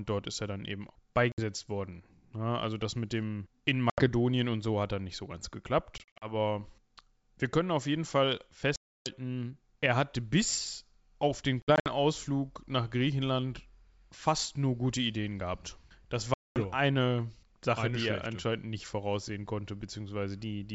dort ist er dann eben beigesetzt worden. Ne, also das mit dem in Makedonien und so hat dann nicht so ganz geklappt, aber wir können auf jeden Fall festhalten, er hatte bis auf den kleinen Ausflug nach Griechenland fast nur gute Ideen gehabt. Das jo. eine Sache, eine die schlechte. er anscheinend nicht voraussehen konnte, beziehungsweise die, die